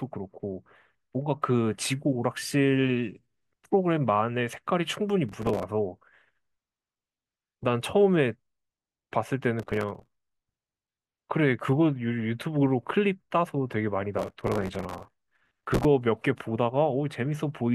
그렇고 뭔가 그 지구 오락실 프로그램만의 색깔이 충분히 묻어나서 난 처음에 봤을 때는 그냥 그래 그거 유- 유튜브로 클립 따서 되게 많이 나, 돌아다니잖아. 그거 몇 개 보다가 오 재밌어